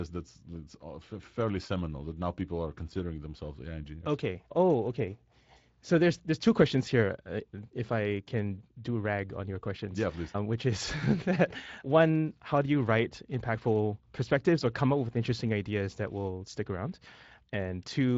that's, that's uh, fairly seminal that now people are considering themselves AI engineers. Okay. Oh, okay. So there's there's two questions here. Uh, if I can do rag on your questions, yeah, please. Um, which is that one, how do you write impactful perspectives or come up with interesting ideas that will stick around, and two,